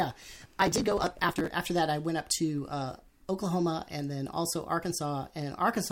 i did go up after after that i went up to uh, oklahoma and then also arkansas and arkansas